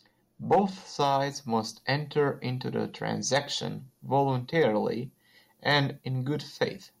Both sides must enter into the transaction "voluntarily" and in "good faith".